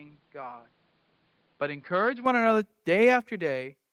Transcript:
God. But encourage one another day after day,